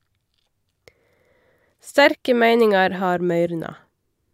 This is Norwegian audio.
Sterke meiningar har møyrna.